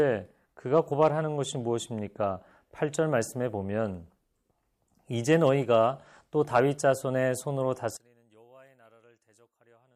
그가 고발하는 것이 무엇입니까? 8절 말씀에 보면 이제 너희가 또 다윗 자손의 손으로 다스리는 여호와의 나라를 대적하려